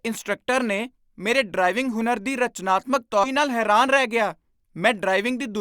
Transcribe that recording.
Instructor ਨੇ ਮੇਰੇ driving ਹੁਨਰ ਦੀ ਰਚਨਾਤਮਕ ਤੌਰ ਨਾਲ ਹੈਰਾਨ ਰਹਿ ਗਿਆ। ਮੈਂ ਡਰਾਈਵਿੰਗ ਦੀ